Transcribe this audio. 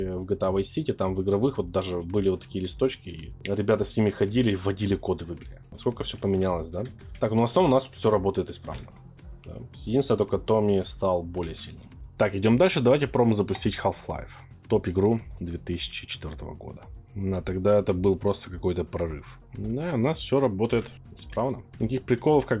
э, в GTA Vice City, там в игровых вот даже были вот такие листочки, и ребята с ними ходили и вводили коды в игре. Насколько все поменялось, да? Так, ну в основном у нас все работает исправно. Да? Единственное, только Томми стал более сильным. Так, идем дальше. Давайте пробуем запустить Half-Life. Топ-игру 2004 года. А тогда это был просто какой-то прорыв. Да, у нас все работает исправно. Никаких приколов, как